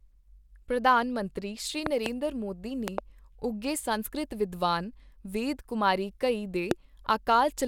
ਪ੍ਰਧਾਨ ਮੰਤਰੀ, ਸ਼੍ਰੀ ਨਰਿੰਦਰ ਮੋਦੀ ਨੇ ਉੱਘੇ ਸੰਸਕ੍ਰਿਤ ਵਿਦਵਾਨ ਵੇਦ ਕੁਮਾਰੀ ਘਈ ਦੇ ਅਕਾਲ